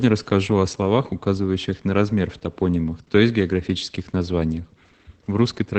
расскажу о словах, указывающих на размер в топонимах, то есть географических названиях. В русской